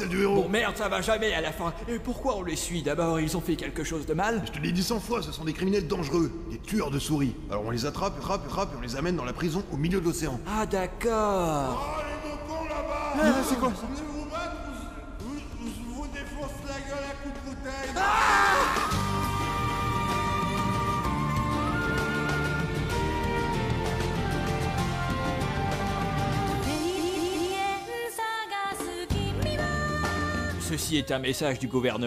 celle du héros. Bon merde, ça va jamais à la fin. Et pourquoi on les suit D'abord, ils ont fait quelque chose de mal Je te l'ai dit cent fois, ce sont des criminels dangereux, des tueurs de souris. Alors on les attrape et on les amène dans la prison au milieu de l'océan. Ah d'accord. Oh les là-bas ah, C'est quoi est un message du gouvernement.